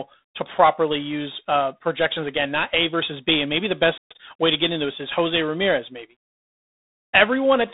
to properly use uh, projections again, not A versus B. And maybe the best way to get into this is Jose Ramirez, maybe. Everyone, I